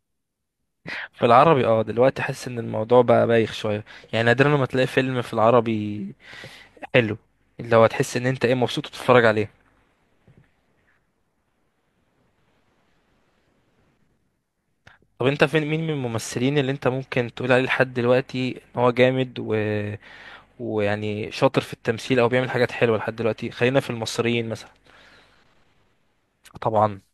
في العربي اه دلوقتي حاسس ان الموضوع بقى بايخ شويه يعني نادرا لما تلاقي فيلم في العربي حلو اللي هو تحس ان انت ايه مبسوط وتتفرج عليه طب انت فين مين من الممثلين اللي انت ممكن تقول عليه لحد دلوقتي ان هو جامد و... ويعني شاطر في التمثيل او بيعمل حاجات حلوه لحد دلوقتي خلينا في المصريين مثلا طبعا